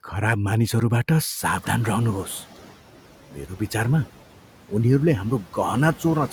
खराब मानिसहरूबाट सावधान रहनुहोस्। मेरो विचारमा उनीहरूले हाम्रो गहना चोर्न